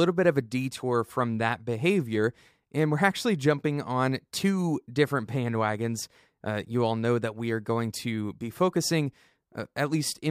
little bit of a detour from that behavior, and we're actually jumping on two different bandwagons. Uh, you all know that we are going to be focusing, uh, at least in